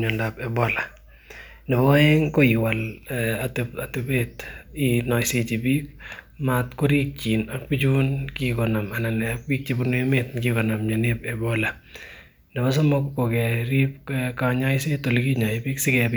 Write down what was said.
miandob Ebola nebo aeng koiwal atebet inaisechi bik matkorikyin ak bichun kikonaam anan bik chebunu emeet nekikonam ebola, nebo somok ko kerib kanyaiset sikebiman